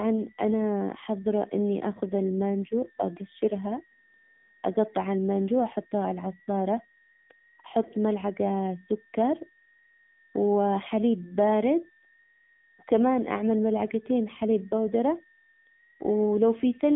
طبعا انا احضره اني اخذ المانجو واجشرها اجطع المانجو واحطها على العصارة. احط ملعقة سكر وحليب بارد وكمان اعمل ملعقتين حليب بودرة. ولو في ثلج